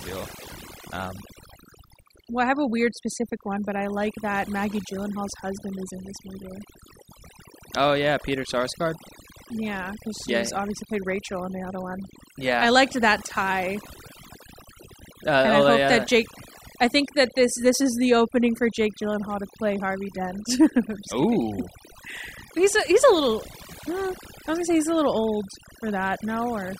feel um, well, I have a weird specific one, but I like that Maggie Gyllenhaal's husband is in this movie. Oh yeah, Peter Sarsgaard. Yeah, because she's yeah. obviously played Rachel in the other one. Yeah, I liked that tie. Uh, and oh, I hope yeah. that Jake. I think that this this is the opening for Jake Gyllenhaal to play Harvey Dent. Ooh, he's a, he's a little. Mm, I was gonna say he's a little old for that. No, or.